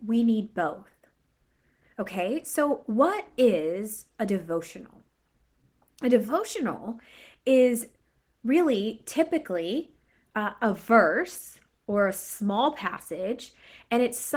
we need both. Okay, so what is a devotional? A devotional is really typically uh, a verse or a small passage, and it's